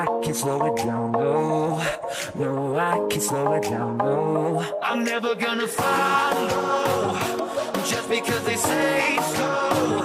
can slow it down, no No, I can slow it down, no I'm never gonna follow Just because they say so